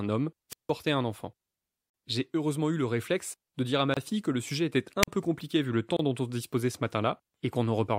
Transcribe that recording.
un homme porter un enfant. J'ai heureusement eu le réflexe de dire à ma fille que le sujet était un peu compliqué vu le temps dont on se disposait ce matin-là, et qu'on en reparlerait